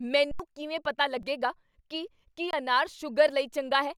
ਮੈਨੂੰ ਕਿਵੇਂ ਪਤਾ ਲੱਗੇਗਾ ਕੀ ਕੀ ਅਨਾਰ ਸੂਗਰ ਲਈ ਚੰਗਾ ਹੈ?